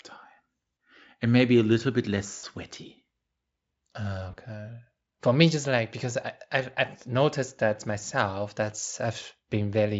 time, and maybe a little bit less sweaty. Ah, okay. For me, just like because I I've, I've noticed that myself. That's I've been very